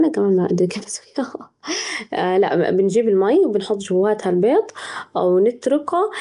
أنا كمان ما أدق، آه لأ، بنجيب المي وبنحط جواتها البيض ونتركه